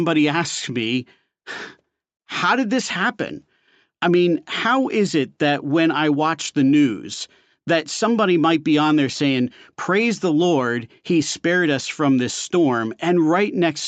somebody asks me, How did this happen? I mean, how is it that when I watch the news, that somebody might be on there saying, Praise the Lord, He spared us from this storm. And right next